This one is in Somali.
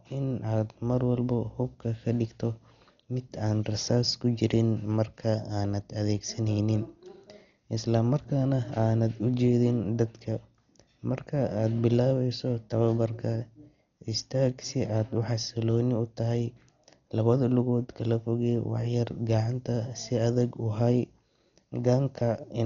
in aad mar walba hubka ka dhigto mid aan rasaas ku jirin marka aanad adeegsanaynin, isla markaana aanad u jeedin dadka. Marka aad bilaabayso tababarka, istaag si aad u xasilloon tahay, labada lugood kala fogee wax yar, gacanta si adag u hay gun-ka,